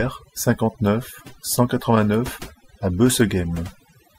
d'Aire, cinquante-neuf, cent quatre-vingt-neuf à Boëseghem